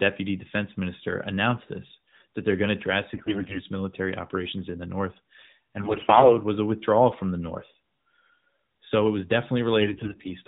deputy defense minister announced this, that they're going to drastically reduce military operations in the north. And what followed was a withdrawal from the north. So it was definitely related to the peace